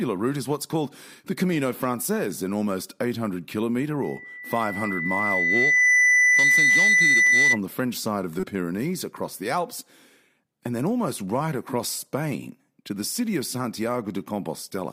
route is what's called the Camino Frances, an almost 800 kilometre or 500 mile walk from Saint Jean Pied de Port on the French side of the Pyrenees across the Alps, and then almost right across Spain to the city of Santiago de Compostela.